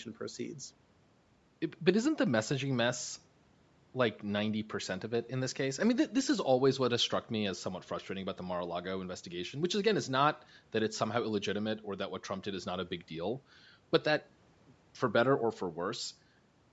proceeds. But isn't the messaging mess like 90% of it in this case. I mean, th- this is always what has struck me as somewhat frustrating about the Mar a Lago investigation, which, again, is not that it's somehow illegitimate or that what Trump did is not a big deal, but that for better or for worse,